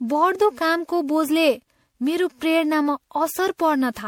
बढ्दो कामको बोझले मेरो प्रेरणामा असर पार्न